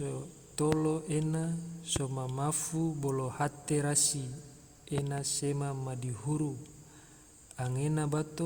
so tolo ena sema mafu, bolo hate rasi ena sema madihuru, anggena bato